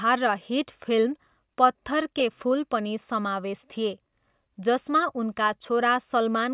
र hit film Patthar Ke Phool पनि समावेश थिए, जसमा उनका छोरा सलमान